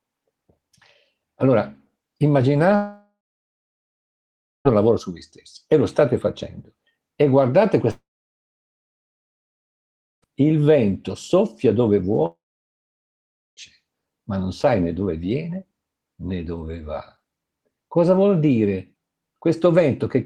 Allora, immaginate un lavoro su voi stessi e lo state facendo. E guardate questa Il vento soffia dove vuole voce, ma non sai né dove viene né dove va. Cosa vuol dire? Questo vento che